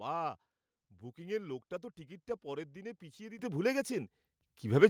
বুকিংয়ের লোকটা তো টিকিটটা পরের দিনে পিছিয়ে দিতে ভুলে গেছেন। কিভাবে